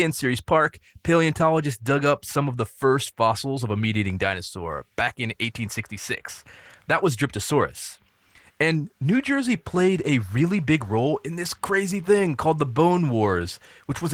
in Ceres Park, paleontologists dug up some of the first fossils of a meat eating dinosaur back in 1866. That was Dryptosaurus. And New Jersey played a really big role in this crazy thing called the Bone Wars, which was